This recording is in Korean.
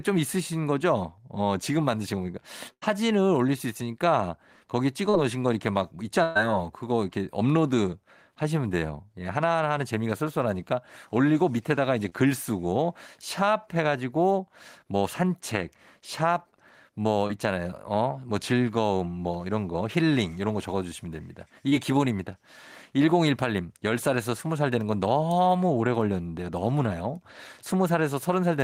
좀 있으신 거죠? 어, 지금 만드신 거니까 사진을 올릴 수 있으니까 거기 찍어 놓으신 거 이렇게 막 있잖아요. 그거 이렇게 업로드 하시면 돼요. 예, 하나하나 하는 재미가 쏠쏠하니까 올리고 밑에다가 이제 글 쓰고 샵 해가지고 뭐 산책, 샵 뭐 있잖아요. 어, 뭐 즐거움 뭐 이런 거 힐링 이런 거 적어주시면 됩니다. 이게 기본입니다. 1018님, 10살에서 20살 되는 건 너무 오래 걸렸는데요. 너무나요. 20살에서 30살 되는